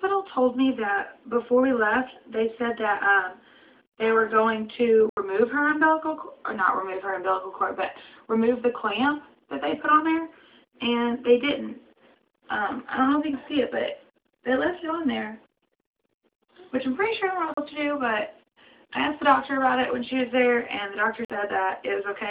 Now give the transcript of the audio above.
told me that before we left, they said that um, they were going to remove her umbilical, or not remove her umbilical cord, but remove the clamp that they put on there, and they didn't. Um, I don't know if you can see it, but they left it on there, which I'm pretty sure we're not supposed to do, but I asked the doctor about it when she was there, and the doctor said that it was